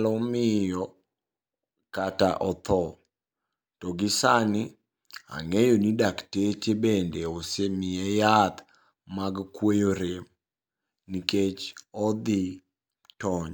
miyo kata othoo, to gi sani ang'eyoni dakteche bende osemiye yath mag kuoyo rem nikech odhi tony